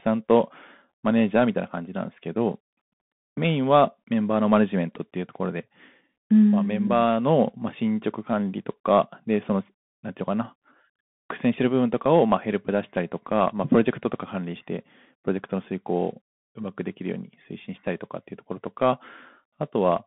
タントマネージャーみたいな感じなんですけど、メインはメンバーのマネジメントっていうところで、まあ、メンバーの、まあ、進捗管理とか、で、その、なんていうのかな、苦戦してる部分とかを、まあ、ヘルプ出したりとか、まあ、プロジェクトとか管理して、プロジェクトの遂行うまくできるように推進したりとかっていうところとか、あとは、